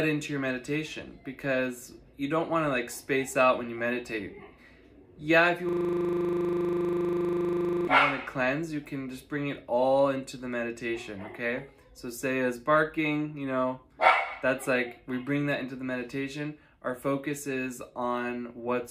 into your meditation because you don't want to like space out when you meditate. Yeah, if you you want to cleanse, you can just bring it all into the meditation, okay? So say as barking, you know, that's like, we bring that into the meditation our focus is on what's